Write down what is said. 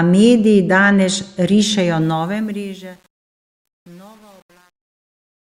mediji danes rišejo nove mreže, nova oblast kliče